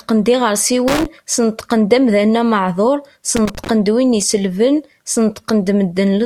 iɣersiwen, Sneṭqen-d amdan ameɛdur, Sneṭqen-d win iselben, Sneṭqen-d medden